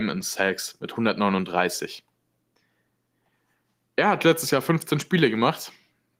in Sacks mit 139. Er hat letztes Jahr 15 Spiele gemacht.